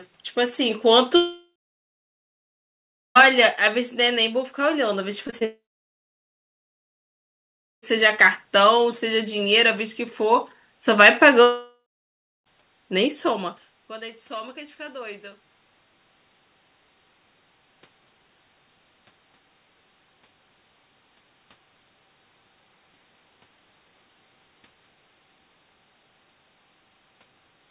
Tipo assim, enquanto. Olha, a vez não é nem vou ficar olhando, às vezes, tipo assim, seja cartão, seja dinheiro, a vez que for, só vai pagando nem soma. Quando a gente soma, que a gente fica doido.